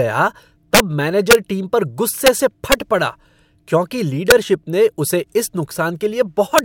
गया तब manager team पर गुस्से से फट पड़ा क्योंकि लीडरशिप ने उसे इस नुकसान के लिए बहुत